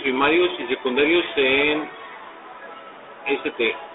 primarios y secundarios en St.